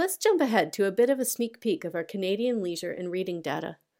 let's jump ahead to a bit of a sneak peek of our Canadian leisure and reading data.